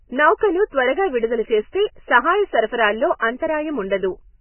నౌకను త్వరగా విడుదల చేస్తే, సహాయ సరఫరాలో అంతరాయం ఉండదు.